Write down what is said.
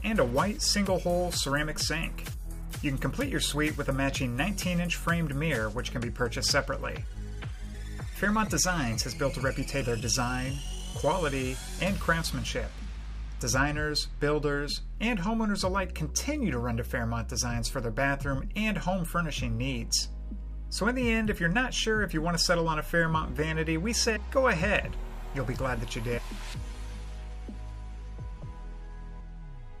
and a white single hole ceramic sink. You can complete your suite with a matching 19-inch framed mirror which can be purchased separately. Fairmont Designs has built a reputation their design, quality, and craftsmanship. Designers, builders, and homeowners alike continue to run to Fairmont Designs for their bathroom and home furnishing needs. So, in the end, if you're not sure if you want to settle on a Fairmont vanity, we say go ahead. You'll be glad that you did.